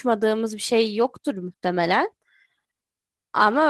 konuşmadığımız bir şey yoktur muhtemelen. Ama